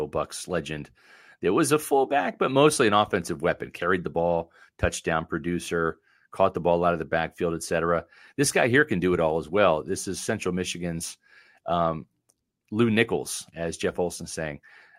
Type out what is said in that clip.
old Bucs legend. It was a fullback, but mostly an offensive weapon. Carried the ball, touchdown producer, caught the ball out of the backfield, etc. This guy here can do it all as well. This is Central Michigan's um, Lew Nichols, as Jeff Olson saying.